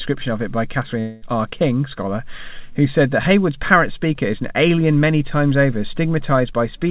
description of it by Kathryn R. King, scholar, who said that Haywood's parrot speaker is an alien many times over, stigmatized by